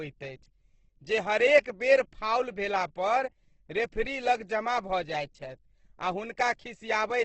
होइत अछि जे हरेक बेर फाउल भेला पर रेफरी लग जमा भऽ जाइत छथि आ हुनका खिसिआबैत